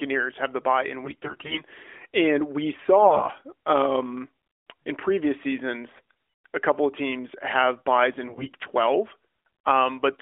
Buccaneers have the buy in week 13. And we saw um in previous seasons a couple of teams have buys in week 12 um, but